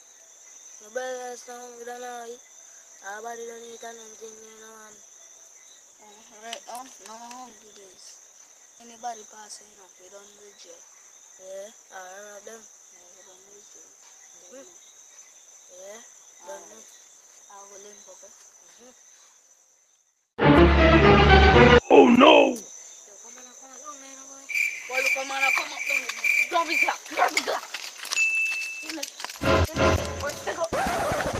Nobody else down with an eye. Everybody don't eat anything, you know. And oh, right eh, now, oh, no hungry days. Anybody passing up, You don't need jail. Yeah, I rob them. Yeah, we don't need jail. Mm -hmm. Yeah, ya, don't need. I will limp, okay? Mm eh. -hmm. look, I'll come up. Grab me, grab, grab me, grab.